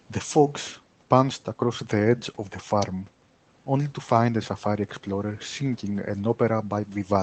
The fox pounced across the edge of the farm, only to find a safari explorer singing an opera by Vivaldi.